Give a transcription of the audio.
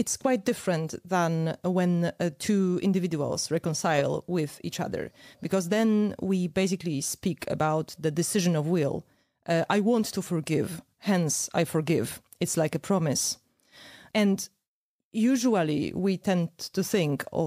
it's quite different than when uh, two individuals reconcile with each other, because then we basically speak about the decision of will. Uh, I want to forgive, hence I forgive. It's like a promise. And usually we tend to think,